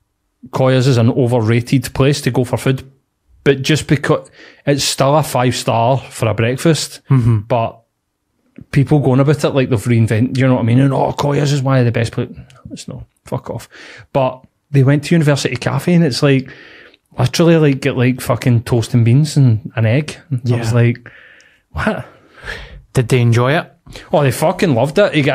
Coia's is an overrated place to go for food, but just because it's still a five star for a breakfast, mm-hmm. but people going about it like they've reinvented. You know what I mean? And oh, Coia's is one of the best places. It's not fuck off. But they went to University Cafe and it's like literally like get like fucking toast and beans and an egg. And yeah. I was like, what? Did they enjoy it? Oh, they fucking loved it. He got